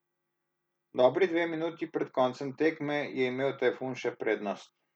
Dobri dve minuti pred koncem tekme je imel Tajfun še prednost.